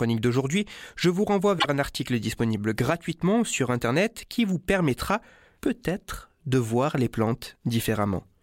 chronique d'aujourd'hui, je vous renvoie vers un article disponible gratuitement sur Internet qui vous permettra peut-être de voir les plantes différemment.